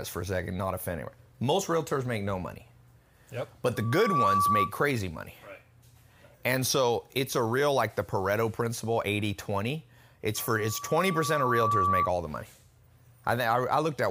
for a second, not offend anyone. Most realtors make no money. Yep. But the good ones make crazy money. Right. And so it's a real like the Pareto principle 80-20. It's for it's 20% of realtors make all the money. I I looked at